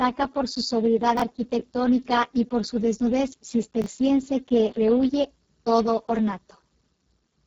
por su sobriedad arquitectónica y por su desnudez cisterciense, que rehúye todo ornato.